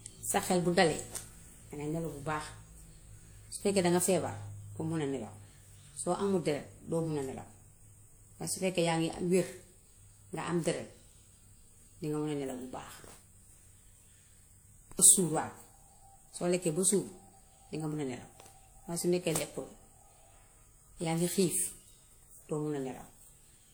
Sa xel bu dalee dangay nelaw bu baax. Su fekkee danga feebar, doo mun a nelaw. Soo amut dereet doo mun a nelaw. Waaye su fekkee yaa ngi wér, nga am dereet dinga mun a nelaw bu baax usurwaat. Boo lekkee ba suur dinga mun a nelaw. Waaye su nekkee lekkoo, yaa ngi xiif, doo mun a nelaw.